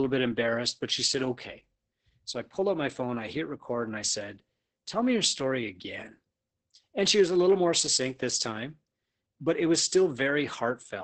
bit embarrassed, but she said, okay. So I pulled out my phone, I hit record, and I said, tell me your story again. And she was a little more succinct this time, but it was still very heartfelt